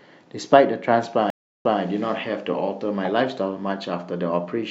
despite the transplant I did not have to alter my lifestyle much after the operation